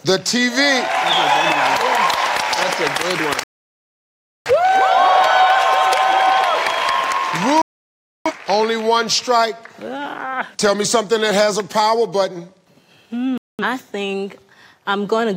The TV. That's a good one. Ruthie, only one strike. Ah. Tell me something that has a power button. Hmm, I think I'm going to